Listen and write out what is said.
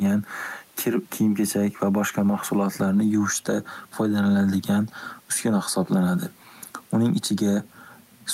bo’lgan kir kiyim kechak va boshqa maxsulotlarni yuvishda foydalaniladigan uskuna hisoplaniladi. Uning ichiga